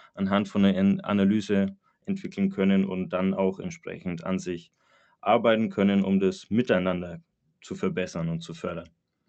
anhand von einer Analyse entwickeln können und dann auch entsprechend an sich arbeiten können, um das miteinander zu verbessern und zu fördern.